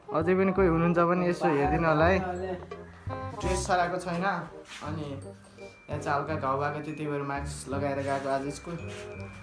अझै पनि कोही हुनुहुन्छ भने यसो हेरिदिनु होला है ड्रेस सराएको छैन अनि यहाँ चाहिँ हल्का घाउ भएको थियो त्यही भएर मास्क लगाएर गएको आज स्कुल अब